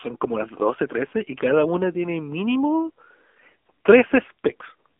son? Como las 12 13 y cada una tiene mínimo 3 specs.